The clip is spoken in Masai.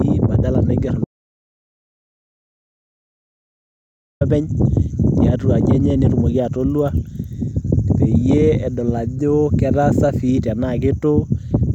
badala naigerr openy tiatua aji enye netumoki atolua peyie edol ajo ketaa safi tenaa ketu